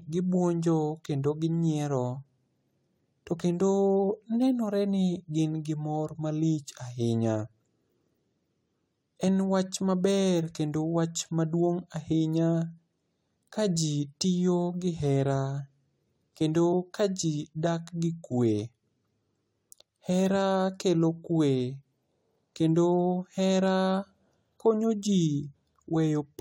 gibuonjo kendo ginyiero. To kendo nenore ni gin gi mor malich ahinya. En wach maber, kendo wach maduong' ahinya ka ji tiyo gi hera, kendo ka ji dak gi kwe. Hera kelo kwe, kendo hera konyo ji weyo